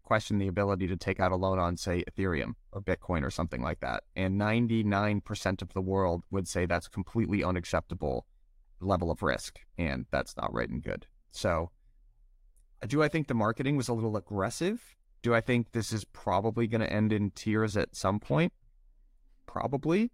question the ability to take out a loan on, say, Ethereum or Bitcoin or something like that. And 99% of the world would say that's completely unacceptable level of risk, and that's not right and good. So, do I think the marketing was a little aggressive? Do I think this is probably going to end in tears at some point? Probably.